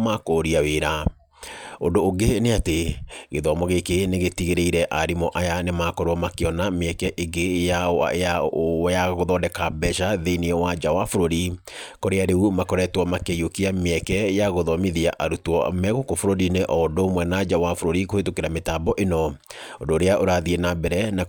ma kũria wĩra. Ũndũ ũngĩ nĩ atĩ gĩthomo gĩkĩ nĩ gĩtĩgĩrĩire atĩ arimũ aya nĩ makorwo makĩona mĩeke ingĩ ya gũthondeka mbeca thĩinĩ wa nja wa bũrũri. Kũrĩa rĩu makoretwo makĩiyũkia mĩeke ya gũthomithia arutwo me gũkũ bũrũri-inĩ o ũndũ ũmwe na nja wa bũrũri kũhĩtũkĩra mĩtambo ĩno. Ũndũ ũrĩa ũrathiíĩ na mbere na